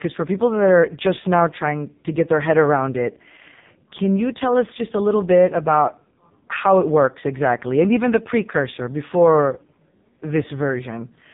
because for people that are just now trying to get their head around it, can you tell us just a little bit about how it works exactly and even the precursor before this version?